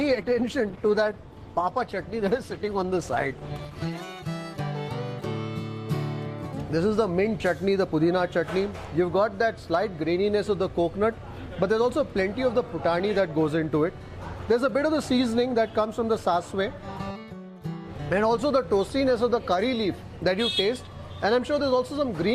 attention to that papa chutney that is sitting on the side. This is the mint chutney, the pudina chutney. You've got that slight graininess of the coconut, but there's also plenty of the putani that goes into it. There's a bit of the seasoning that comes from the sasway, and also the toastiness of the curry leaf that you taste. And I'm sure there's also some green